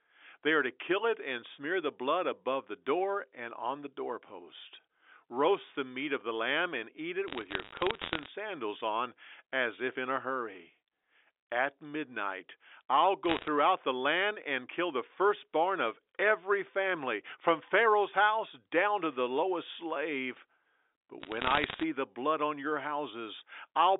They are to kill it and smear the blood above the door and on the doorpost. Roast the meat of the lamb and eat it with your coats and sandals on, as if in a hurry. At midnight, I'll go throughout the land and kill the firstborn of every family, from Pharaoh's house down to the lowest slave. But when I see the blood on your houses, I'll